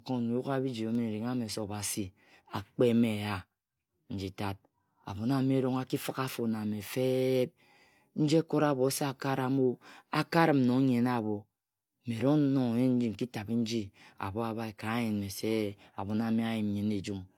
ekon, njuka biji eme rringha mese Obasi akpemeya nji Tat. Abhon ame erong aki-fighe afo na mme fe-eb, nji ekot abho Se akaram-o, akarim nong nyen abho. Mume esong nnog nyen nji, nki tabhe nji abhae ka n-yen mese abhon ame ayun nyen-ejum,